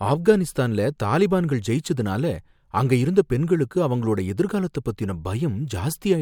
ஆப்கானிஸ்தான்ல தலிபான்கள் ஜெயிச்சதுனால அங்க இருந்த பெண்களுக்கு அவங்களோட எதிர்கலத்த பத்தின பயம் ஜாஸ்தியாயிடுச்சு